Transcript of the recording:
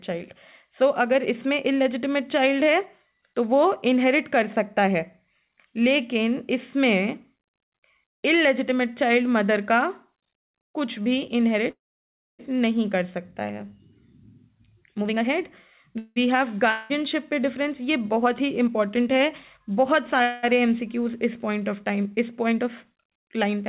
child so अगर इसमें illegitimate child है तो वो इनहेरिट कर सकता है लेकिन इसमें इलेजिटिमेट चाइल्ड मदर का कुछ भी इनहेरिट नहीं कर सकता है moving ahead we have guardianship पे डिफरेंस ये बहुत ही इम्पॉर्टेंट है बहुत सारे एम इस पॉइंट ऑफ टाइम इस पॉइंट ऑफ लाइन पे